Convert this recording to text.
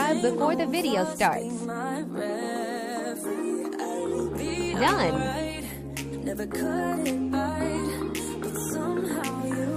before the video starts. Done.